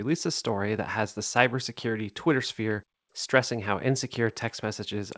released a story that has the cybersecurity Twitter sphere stressing how insecure text messages